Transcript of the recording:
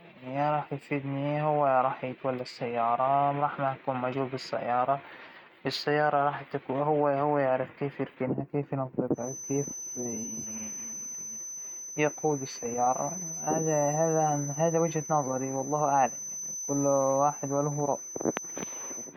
يوم متضطرين نطبخ مشان ناكل، فاعتقد ان الطاهى هو اللى بيكون أفضل لالى.